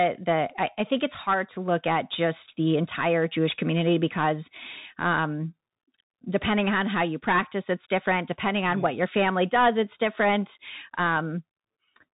the the, I, I, think it's hard to look at just the entire Jewish community because. Um, depending on how you practice it's different depending on mm. what your family does it's different um,